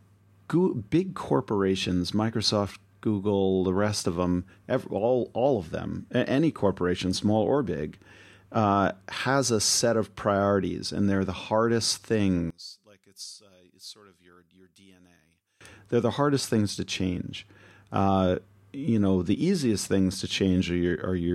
go- big corporations, Microsoft, Google, the rest of them, all all of them, any corporation, small or big, uh, has a set of priorities, and they're the hardest things. Like it's uh, it's sort of your your DNA. They're the hardest things to change. Uh, you know the easiest things to change are your are your